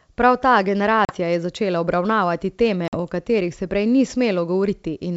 Prav ta generacija je začela obravnavati teme, o katerih se prej ni smelo govoriti, in